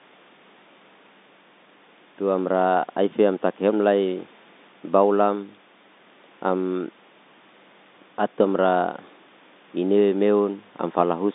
Tu amra aife am ta kem lai baulam am atum ra inwe meun am fala